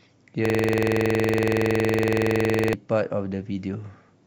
here part of the video